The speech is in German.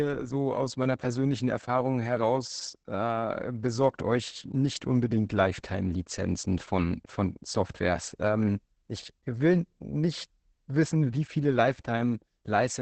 mir, so aus meiner persönlichen Erfahrung heraus, äh, besorgt euch nicht unbedingt Lifetime-Lizenzen von, von Softwares. Ähm, ich will nicht wissen, wie viele Lifetime-Lizenzen